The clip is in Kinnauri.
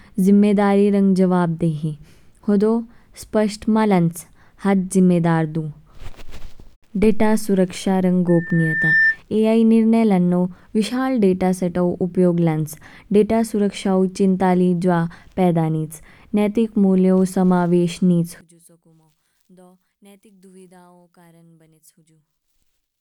जिम्मेदारी रंग जवाबदेही, होदो स्पष्ट मा लांच, हात ज़िम्मेदार दू। डेटा सुरक्षा रंग गोपनीयता, ए आई निर्णय लान्नो विशाल डेटा सेटा ऊ उपयोग लांच, डेटा सुरक्षा ऊ चिंता ली जवा पैदा नीच। नैतिक मुल्यो समावेश नीच हुजु चू कुमो। दो नैतिक दूविदा ऊ कारण बनेच हुजु।